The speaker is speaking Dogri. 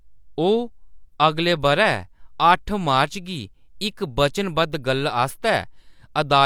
ओह्‌‌ अगले बʼरै अट्ठ मार्च गी इक वचनबद्ध गल्ल आस्तै अदालत